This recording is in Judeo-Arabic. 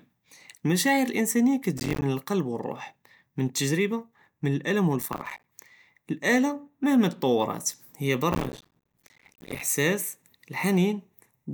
אלמשאעיר אלאנסאניה קטג'י מן אללבב ו אררוח, מן אלתג'רבה, מן אלאלם ו אלפרח, אלאלה מאמה תטוארת היא ברמג'ה, אלאהסאס, אלחנין,